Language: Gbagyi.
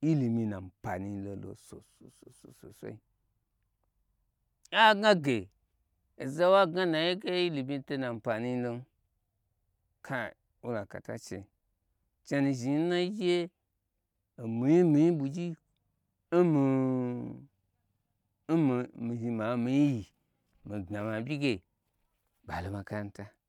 ilimi nna ampani lo so san n ha gna ge zawa gnanai ye ge ilimi to n nam pani lom kai luda kata che chenu zhni n naiye ominyi mii nyi ɓwugyi nmi mi zhni ma mi nyi yi magna ma ɓyi ge ɓalo makaranta